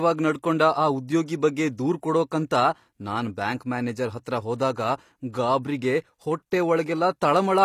ನಡ್ಕೊಂಡ ಆ ಉದ್ಯೋಗಿ ಬಗ್ಗೆ ದೂರು ಕೊಡೋಕಂತ ನಾನ್ ಬ್ಯಾಂಕ್ ಮ್ಯಾನೇಜರ್ ಹತ್ರ ಹೋದಾಗ ಗಾಬ್ರಿಗೆ ಹೊಟ್ಟೆ ಒಳಗೆಲ್ಲ ತಳಮಳ